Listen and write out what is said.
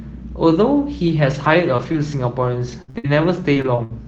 although he has hired a few Singaporeans they never stay long